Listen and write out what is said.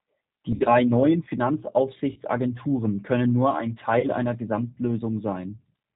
Die drei neuen Finanzaufsichtsagenturen können nur ein Teil einer Gesamtlösung sein.